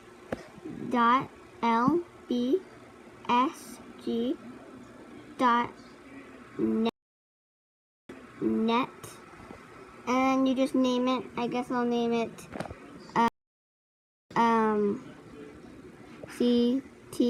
dot lbsg dot net and you just name it. I guess I'll name it um, CTF